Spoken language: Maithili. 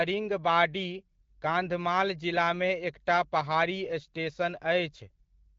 दरिङबाडी, कान्धमाल जिलामे एकटा पहाड़ी स्टेशन अछि।